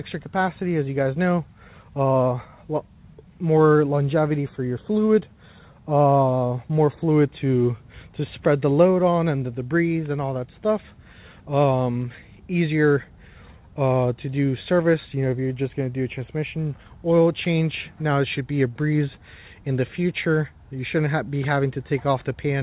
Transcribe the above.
extra capacity, as you guys know, uh, more longevity for your fluid, uh, more fluid to, to spread the load on and the debris and all that stuff. Um, easier uh, to do service, you know, if you're just going to do a transmission oil change, now it should be a breeze in the future. You shouldn't ha be having to take off the pan.